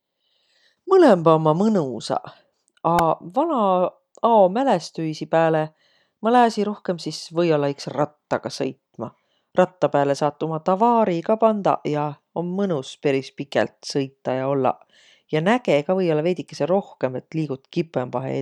Mõlõmbaq ommaq mõnusaq, a vana ao mälestüisi pääle ma lääsiq rohkõmb sis või-ollaq iks rattaga sõitma. Ratta pääle saat uma tavaari ka pandaq ja om mõnus peris pikält sõitaq ja ollaq. Ja näge ka või-ollaq veidükese rohkõmb, et liigut kipõmbahe